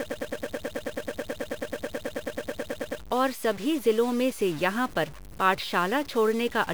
और सभी ज़िलों में से यहाँ पर पाठशाला छोड़ने का